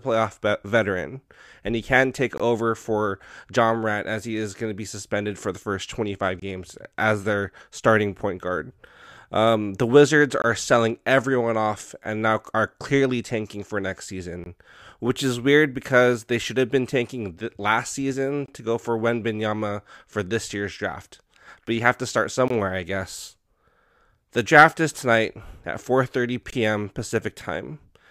playoff be- veteran. And he can take over for Ja Morant as he is going to be suspended for the first 25 games as their starting point guard. Um, the Wizards are selling everyone off and now are clearly tanking for next season, which is weird because they should have been tanking th- last season to go for Wembanyama for this year's draft. But you have to start somewhere, I guess. The draft is tonight at 4:30 p.m. Pacific time.